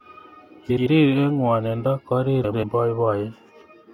Kirir eng gwoninfo korir eng boiboiyet